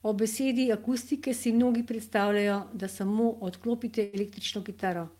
Ob besedi akustike si mnogi predstavljajo, da samo odklopite električno kitaro.